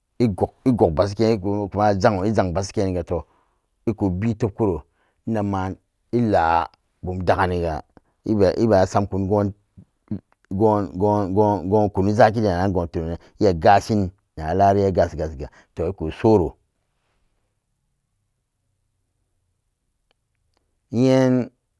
I'gog, i'gog bashiken iku, ikuma jango i'jang bashikeniga to iku bi tebkuro inan'ma ila bum daganiga iba iba samkun go'on, go'on, go'on, go'on kunun zaki den ango tuna-nan iya gashin na lariya i'gashi, gashi-ga to iku soro nyen